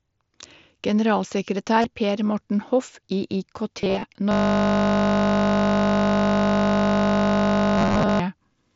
Generalsekretær Per Morten Hoff i IKT-Norge mange.